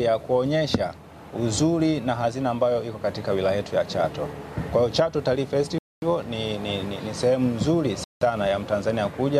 ya kuonyesha uzuri na hazina ambayo iko katika wilaya yetu ya Chato. Kwa hiyo Chato Utalii Festival ni, ni, ni, ni sehemu nzuri sana ya Mtanzania kuja